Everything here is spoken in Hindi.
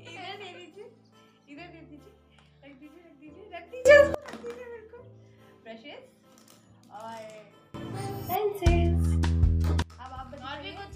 इधर दे दीजिए इधर दे दीजिए रख दीजिए रख दीजिए रख दीजिए उसको रख दीजिए मेरे को ब्रशेस और पेंसिल्स अब आप और भी कुछ